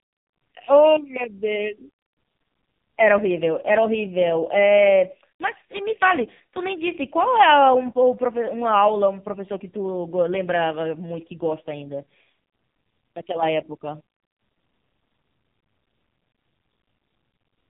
Oh, meu Deus. Era horrível, era horrível. É, Mas eh, me fale, tu nem disse, qual é a- um, o profe- uma aula, um professor que tu go- lembrava muito, que gosta ainda, daquela época?